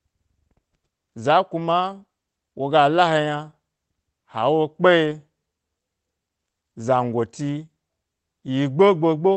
za kuma woga la he yna wo kpe ye zangoti yi gbogbo